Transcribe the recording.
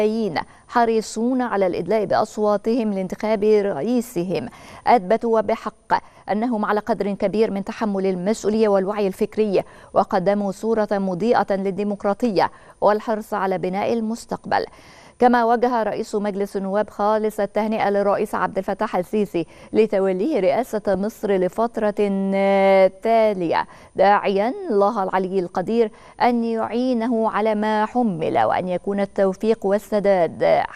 حريصون على الإدلاء بأصواتهم لانتخاب رئيسهم أثبتوا وبحق أنهم على قدر كبير من تحمل المسؤولية والوعي الفكري وقدموا صورة مضيئة للديمقراطية والحرص على بناء المستقبل كما وجه رئيس مجلس النواب خالص التهنئة للرئيس عبد الفتاح السيسي لتوليه رئاسة مصر لفترة آه، تالية داعيا الله العلي القدير أن يعينه على ما حمل وأن يكون التوفيق والسداد